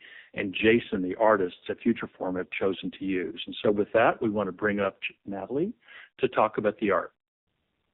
and Jason, the artists at Futureform, have chosen to use. And so with that, we want to bring up Natalie to talk about the art.